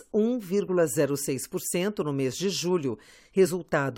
1,06% no mês de julho, resultado